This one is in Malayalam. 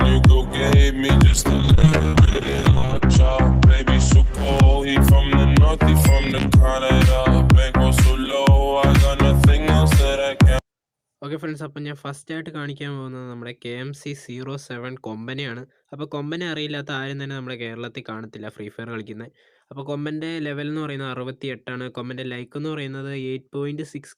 you go gave me just a little bit of la chop. Baby, so cold, he from the north, he from the Canada. Bank was so low, I okay friends അപ്പോൾ ഞാൻ ഫസ്റ്റ് ആയിട്ട് കാണിക്കാൻ പോകുന്നത് നമ്മുടെ K M C zero seven കൊമ്പനെയാണ് അപ്പോൾ കൊമ്പനെ അറിയില്ലാത്ത ആരും തന്നെ നമ്മുടെ കേരളത്തിൽ കാണത്തില്ല ഫ്രീ ഫയർ കളിക്കുന്നത് അപ്പോൾ കൊമ്പൻ്റെ ലെവൽ എന്ന് പറയുന്നത് അറുപത്തി എട്ടാണ് കൊമ്പൻ്റെ ലൈക്ക് എന്ന് പറയുന്നത് എയ്റ്റ് പോയിൻറ്റ് സിക്സ്